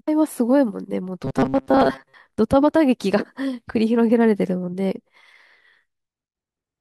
際はすごいもんね。もうドタバタ、ドタバタ劇が 繰り広げられてるもんね。